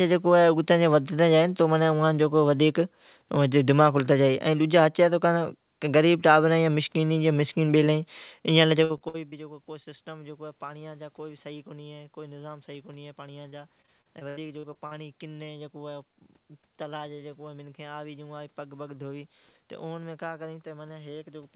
۔ کو اون جی دماغ ودی تو اوین اگتی ودتی جائی ۔ این غریب مسکین ٹابرین بیلی ھی اوا لی پیڑی لی کو پانڑی ھئی کونی کو سسٹم سئی کونی ھی ، پانڑی جا نظام سئی کونی ھی ۔ پانڑی جکو تلاھ جی کنی ھی کا تو منکھین اوم پگھ ڈجی ڈوئی ۔ می کا کری تو